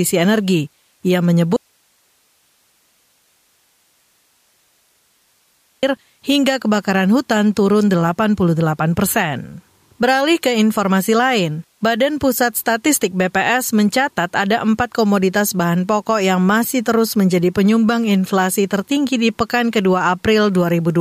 energi. Ia menyebut terakhir hingga kebakaran hutan turun 88 persen. Beralih ke informasi lain, Badan Pusat Statistik BPS mencatat ada empat komoditas bahan pokok yang masih terus menjadi penyumbang inflasi tertinggi di pekan kedua April